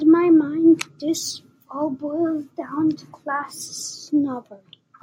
my mind, this all boils down to class snobbery.